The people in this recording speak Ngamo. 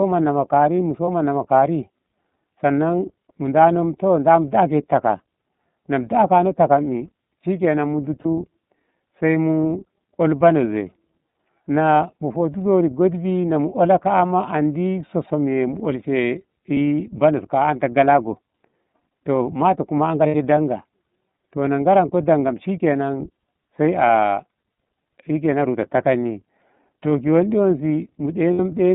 soma nama kari mu soma nama kari sannan mu dano mu daketu takam na mu dakeno takam ei shikenan mu ditu sai mu oli banosse na mu hoti zori godbi na mu ola ka. a andi so somye mu olshe banos ka. a ana ta galago toh mato kuma a olshe danga na ngaranko dangam shikenan sai a shikenan ruta takanni toh ki wonde wonse mu deino mu